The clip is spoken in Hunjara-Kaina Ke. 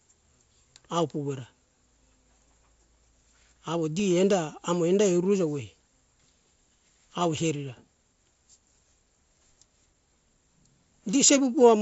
awo puwera awo di enda amo enda eruja ai awo herira di sepupu amo